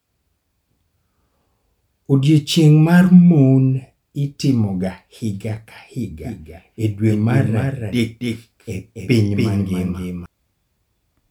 Odiechieng' mar mon itimoga higa ka higa e dwe mar adek e piny mangima.